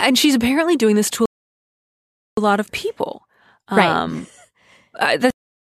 And she's apparently doing this to a lot of people. Right. Um, uh, that's